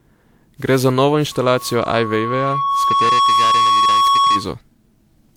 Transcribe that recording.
Gre za novo instalacijo Aj Vejveja, s katero opozarja na migrantsko krizo.